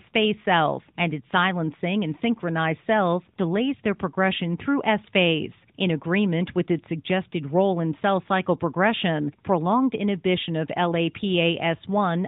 phase cells, and its silencing in synchronized cells delays their progression through S phase. In agreement with its suggested role in cell cycle progression, prolonged inhibition of LAPAS1